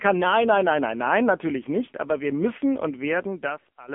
kann. Nein, nein, nein, nein, nein, natürlich nicht. Aber wir müssen und werden das alles